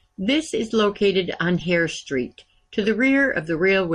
This is located on Hare Street to the rear of the railway